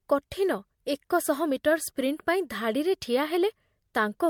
କଠିନ ଏକଶହ metre sprint ପାଇଁ ଧାଡ଼ିରେ ଠିଆହେଲେ, ତାଙ୍କ